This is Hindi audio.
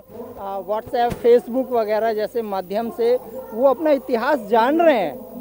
व्हाट्सएप फेसबुक वगैरह जैसे माध्यम से वो अपना इतिहास जान रहे हैं